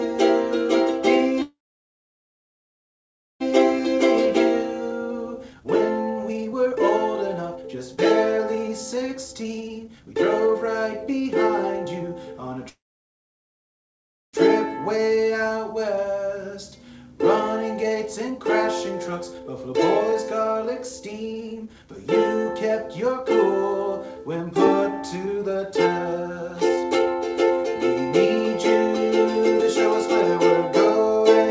way out west. Running gates and crashing trucks, Buffalo Boys garlic steam. But you kept your